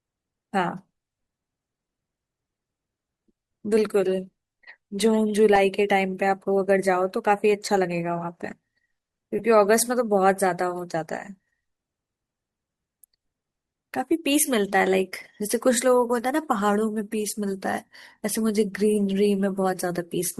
हाँ बिल्कुल जून जुलाई के टाइम पे आप लोग अगर जाओ तो काफी अच्छा लगेगा वहां पे क्योंकि अगस्त में तो बहुत ज्यादा हो जाता है काफी पीस मिलता है लाइक जैसे कुछ लोगों को होता है ना पहाड़ों में पीस मिलता है ऐसे मुझे ग्रीनरी में बहुत ज्यादा पीस